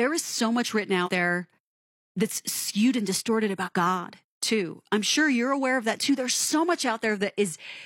there is so much written out there that's skewed and distorted about God, too. I'm sure you're aware of that, too. There's so much out there that is